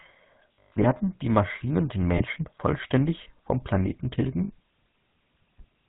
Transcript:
Werden die Maschinen den Menschen vollständig vom Planeten tilgen?